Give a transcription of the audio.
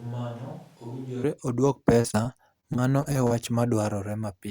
mano owinjore odwok pesa, mano en wach ma dwarore mapiyo.